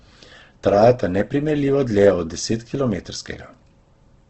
Trajata neprimerljivo dlje od desetkilometrskega.